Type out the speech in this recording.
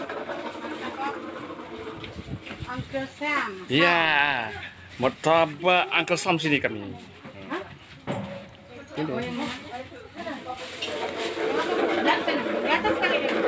Uncle Sam. Iya. Yeah. Uncle Sam sini kami. Hah?